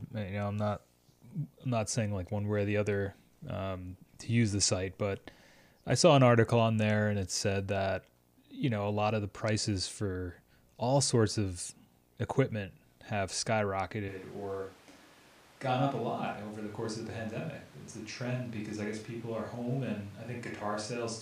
uh, you know, I'm not, I'm not saying like one way or the other um, to use the site, but I saw an article on there and it said that you know a lot of the prices for all sorts of equipment have skyrocketed or gone up a lot over the course of the pandemic. It's a trend because I guess people are home, and I think guitar sales